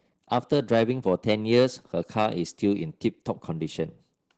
after driving for ten years her car is still in tip top condition